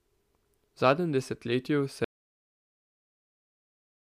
V zadnjem desetletju se